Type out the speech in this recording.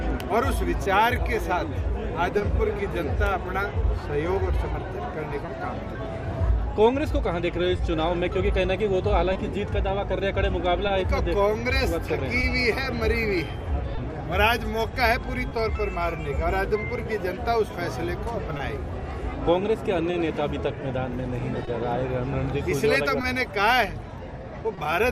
और उस विचार के साथ आदमपुर की जनता अपना सहयोग और समर्थन करने का काम कर कांग्रेस को कहाँ देख रहे हो इस चुनाव में क्योंकि कहना कि वो तो हालांकि जीत का दावा कर रहे कड़े मुकाबला है कांग्रेस थकी हुई है मरी हुई है और आज मौका है पूरी तौर पर मारने का और आदमपुर की जनता उस फैसले को अपनाएगी कांग्रेस के अन्य नेता अभी तक मैदान में नहीं नजर आए इसलिए तो मैंने कहा है वो भारत